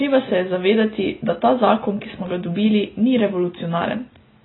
Treba se je zavedati, da ta zakon, ki smo ga dobili, ni revolucionaren.